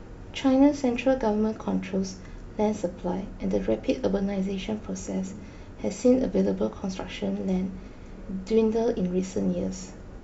China's central government controls land supply and the rapid urbanisation process has seen available construction land dwindle in recent years